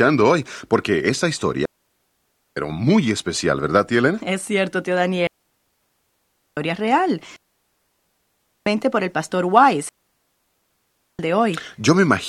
hoy, porque esta historia pero muy especial, ¿verdad, tía Elena? Es cierto, tío Daniel. historia real. originalmente por el pastor Wise, de hoy. Yo me imagino